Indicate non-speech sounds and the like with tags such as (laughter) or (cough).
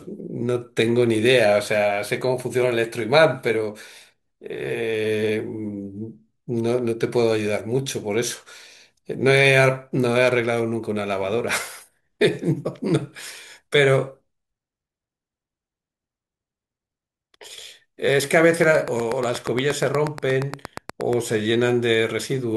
no tengo ni idea. O sea, sé cómo funciona el electroimán, pero eh, no, no te puedo ayudar mucho por eso. No he, ar- no he arreglado nunca una lavadora. (laughs) No, no. Pero Es que a veces la- o, o las cobillas se rompen o se llenan de residuo